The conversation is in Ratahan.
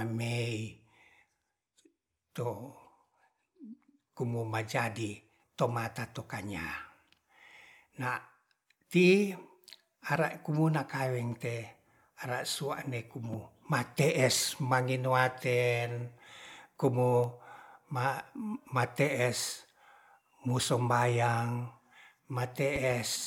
mamei to kumomajadi tomata to kanyana ti ara kumuna kaweng te ara sua'ne ma te'es mangenoaten kumu ma-ma te'se musombayang mate'es